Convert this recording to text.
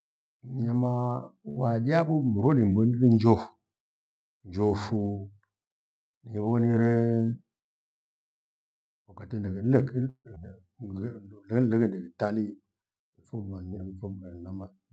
Mnyama wa ajabu mboni, mmbonire ni njofu. Njofu nimvoniree wakati ndeghe- ndekhi talii phumanyami, phumenama